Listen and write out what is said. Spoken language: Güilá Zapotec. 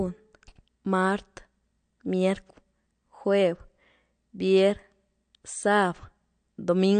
marty, miercw, juev, vier, sab, domingw